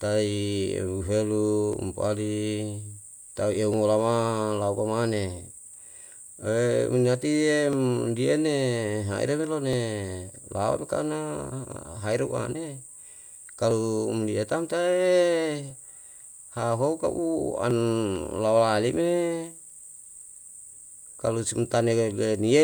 Uta'i ehuelu umpali tae eu mo lama laupa mane, minyati yem diyene haire le lon ne laonkana haire u ane, aklu um lietan tae hahou ka'u an lawali me kalu sumtane niyele